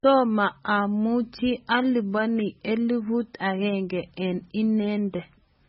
tomo amuchi alipani elfut agenge eng inende